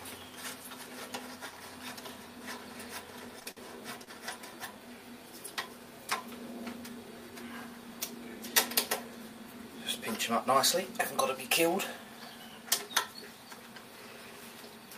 Just pinch them up nicely, haven't got to be killed.